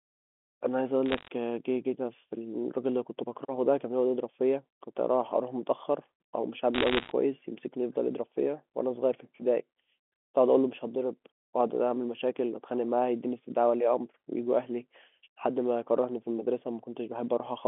أنا عايز أقول لك آه، جه جينا في الراجل اللي كنت بكرهه ده كان بيقعد يضرب فيا كنت أروح أروح متأخر أو مش عامل واجب كويس يمسكني يفضل يضرب فيا وأنا صغير في ابتدائي كنت اقعد اقول له مش هتضرب واقعد اعمل مشاكل اتخانق معاه يديني استدعاء ولي امر ويجوا اهلي لحد ما كرهني في المدرسه ما كنتش بحب اروحها